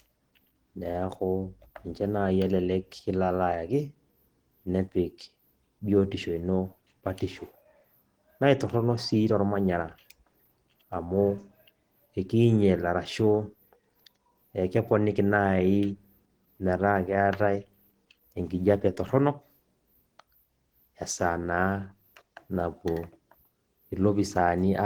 Neeku ninche nai elelek kilo alo ayaki, nepik biotisho ino batisho. Naitorrono si tormanyara, amu ekiinyel arashu ekeponiki nai metaa keetae enkijape torronok, esaa naa napuo ilopisaani